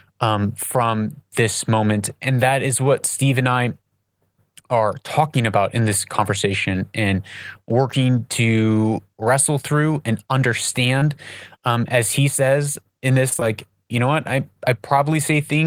um, from this moment. And that is what Steve and I are talking about in this conversation and working to wrestle through and understand. Um, as he says in this, like, you know what? I, I probably say things